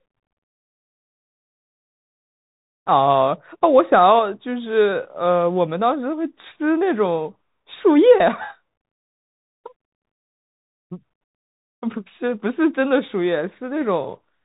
哦哦，我想要就是呃，我们当时会吃那种树叶，不是不是真的树叶，是那种，